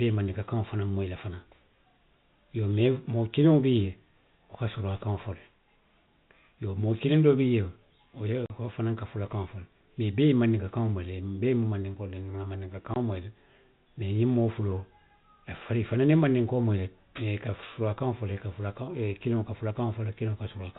bee ye mandinka kaŋo fanaŋ moyi le fanaŋ. Iyoo, mee moo kiliŋo bi jee, wo ka suruwaa kaŋo fo le. Iyoo moo kiliŋ doo bi jee. Wo ye, wo fanaŋ ka fula kaŋo fo le. Mee i bee ye mandinka kaŋo moyi le. Nbee mu mandinkoo le ti, nŋa mandinka kaŋo moyi le. Mee ňiŋ moo fuloo, i fanaŋ ye mandinkoo moyi le mee, i ka suruwaa kaŋo fo le, i ka fula kaŋo, kiliŋo ka fula kaŋo fo le kiliŋo ka suruwaa